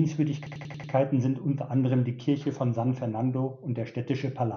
Sehenswürdigkeiten sind unter anderem die Kirche von San Fernando und der städtische Palast.